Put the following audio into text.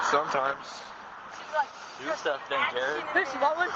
Sometimes. Do stuff then, Jared. Chris, you want one? Do